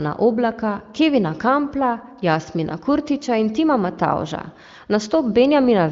Oblaka, Kevina Kampla, Jasmina Kurtića in Tima Matavža, nastop Benjamina